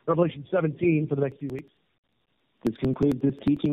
Revelation 17 for the next few weeks. This concludes this teaching